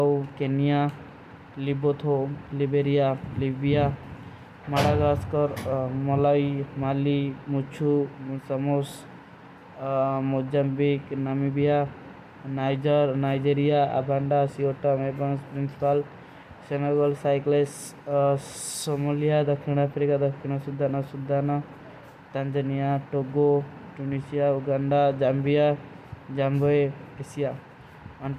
Kenya, Lesotho, Liberia, Libya. Madagascar, Malawi, Mali, ମୁଚ୍ଛୂ, ସମୋସ, Mozambique, Namibia, ନାଇଜର, Nigeria, Rwanda, ସିଯୋଟା, ମେବଂସ। ପ୍ରିଂସ୍ପାଲ, ସେନାଗଲ, ସାଇକଲେସ, ସମୋଲିଯା, ଦକ୍ ଜଂବେ, ଏସିଯା,